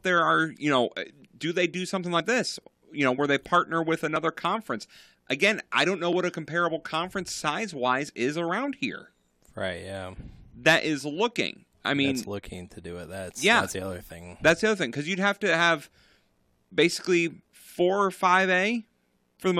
there are, you know, uh, do they do something like this? you know, where they partner with another conference. Again, I don't know what a comparable conference size wise is around here. Right. Yeah. That is looking. I mean, that's looking to do it. That's yeah. That's the other thing. That's the other thing because you'd have to have basically four or five A for the